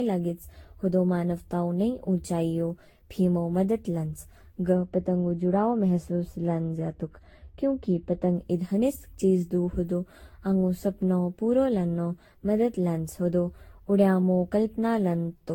लागेच, होदो मानवताओ नहीं उचाईयो, फीमो मददलांच। ग पतंगो जुड़ाओ महसूस लांजयातुक। क्यूंकि पतंग इद हनिस्क चीज दू होदो, आँगो सपनो, पूरो लान्नो मदद लांच होदो, उड़ामो कल्पना लांजतुक